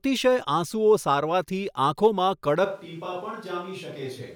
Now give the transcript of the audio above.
અતિશય આંસુઓ સારવાથી આંખોમાં કડક ટીપાં પણ જામી શકે છે.